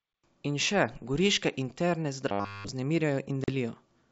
In še, goriške interne zdrahe vznemirjajo in delijo.